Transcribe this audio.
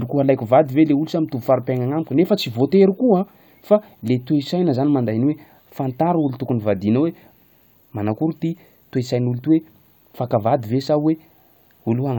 ho alaiko vady ve le olo sa mitovy fari-piaigna agnamiko nefa tsy voatery koa fa le toe-tsaina zany manday an'io hoe fantaro olo tokony ho vadianao hoe manakory ty toe-tsain'olo ty hoe faka vady ve sa hoe olo